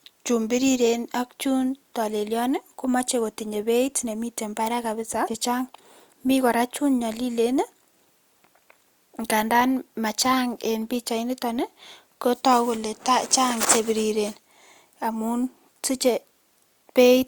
chun biriren ak chun tolelion komoche kotinye beit nemiten parak kabisa chechang mikora chun nyolilen ngandan machang en pichainito ni kotoku kole chang chebiriren amun